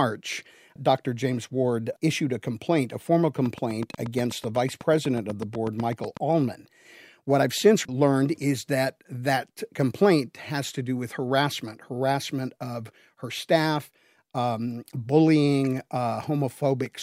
March, Dr. James Ward issued a complaint, a formal complaint against the vice president of the board, Michael Allman what I've since learned is that that complaint has to do with harassment, harassment of her staff. Um, bullying, uh, homophobic